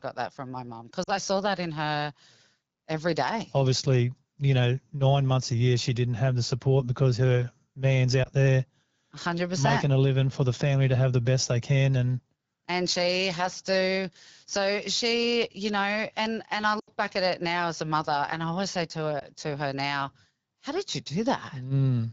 got that from my mum because saw that in her every day. Obviously, you know, nine months a year she didn't have the support because her man's out there, hundred percent making a living for the family to have the best they can, and and she has to. So she, you know, and and I look back at it now as a mother, and I always say to her to her now, how did you do that? Mm.